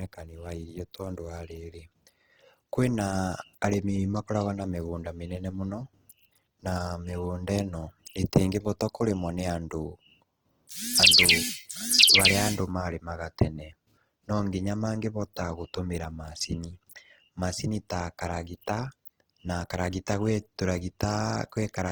wonekani wa irio tondũ wa rĩrĩ, kwĩna arĩmi makoragwa na mĩgũnda mĩnene mũno na mĩgũnda ĩno ĩtĩngĩhotwo kũrĩmwa nĩ andũ tondũ harĩa andũ marĩmaga tene no nginya mangĩhota gũtũmĩra macini. Macini ta karagita, na karagita gwĩ